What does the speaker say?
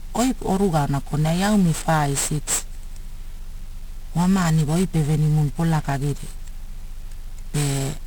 oruga aona koneai aumi fai, cix wa maani oi pevenimu polakaria